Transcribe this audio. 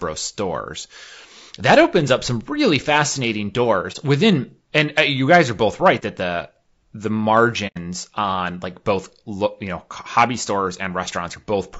stores. That opens up some really fascinating doors within and uh, you guys are both right that the the margins on like both you know hobby stores and restaurants are both